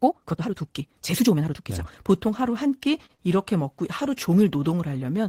그것도 하루 두 끼. 재수좋으면 하루 두 끼죠. 네. 보통 하루 한 끼 이렇게 먹고 하루 종일 노동을 하려면